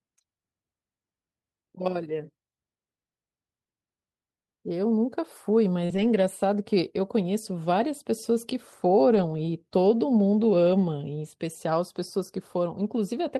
olha, eu nunca fui, mas é engraçado que eu conheço várias pessoas que foram e todo mundo ama, em especial as pessoas que foram, inclusive até